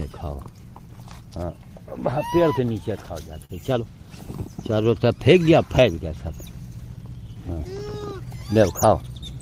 में खाओ हाँ वहाँ पेड़ के नीचे खाओ जाके चलो रोज तरफ फेंक गया फैल गया सब हाँ ले खाओ